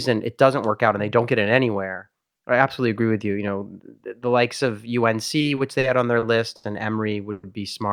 reason it doesn't work out and they don't get in anywhere, I absolutely agree with you. You know, the, the, likes of UNC, which they had on their list, and Emory would be smart.